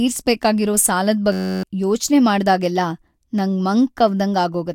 ತೀರ್ಸ್ ಬೇಕಾಗಿರೋ ಸಾಲದ್ ಯೋಚ್ನೆ ಮಾಡ್ದಾಗೆಲ್ಲ ನಂಗ್ ಮಂಕ್‌ ಕವ್ದಂಗ್‌ ಆಗೋಗತ್ತೆ.